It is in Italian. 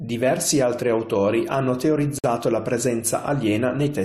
Diversi altri autori hanno teorizzato la presenza aliena nei